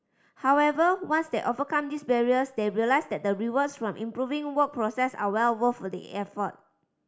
however once they overcome these barriers they realise that the rewards from improving work process are well worth the effort